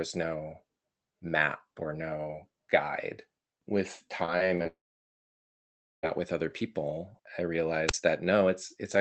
was no map or no guide. With time and out with other people, I realized that no, it's it's